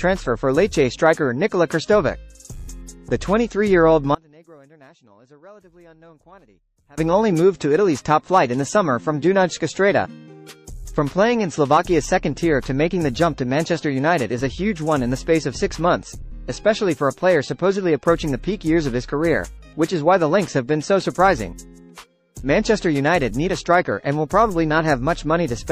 transfer for Lecce striker Nikola Krstovic. The 23-year-old Montenegro international is a relatively unknown quantity, having only moved to Italy's top flight in the summer from Dunajska Streda. From playing in Slovakia's second tier to making the jump to Manchester United is a huge one in the space of six months, especially for a player supposedly approaching the peak years of his career, which is why the links have been so surprising. Manchester United need a striker and will probably not have much money to